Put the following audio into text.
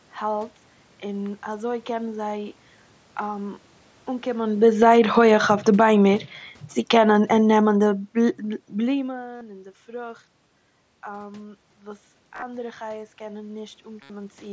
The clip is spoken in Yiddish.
האלדז און אזוי קענען זיי אנקומען ביז זייער הויך אויף די ביימער צו קענען נעמען די בל- בלימען און דער פרוכט וואס אנדערע חיות קענען נישט אנקומען צו,